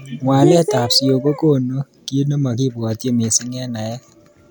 Ngwalet ab siok kokunu ki nemakibwotyin missing eng naet.